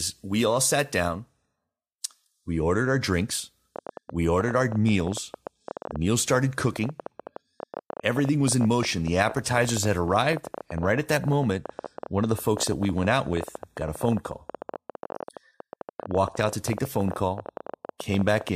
we all sat down, we ordered our drinks, we ordered our meals. The meals started cooking. Everything was in motion. The appetizers had arrived, and right at that moment, one of the folks that we went out with got a phone call. Walked out to take the phone call, came back